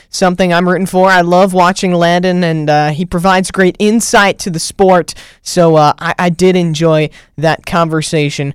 something I'm rooting for. I love watching Landon, and uh, he provides great insight to the sport. So uh, I, I did enjoy that conversation